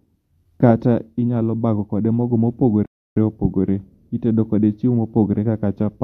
kata inyalo bago kode mogo mopogore opogore itedo kode chiemo mopogore kaka chapat